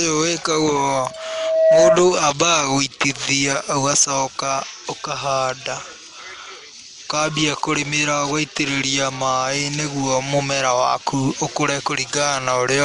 ũyũ wĩkagwo, mũndũ ambaga gũitithia ũgacoka ũkahanda, ũkambia kũrĩmĩra, ũgaitĩrĩria maaĩ nĩguo mũmera waku ũkũre kũringana na ũrĩa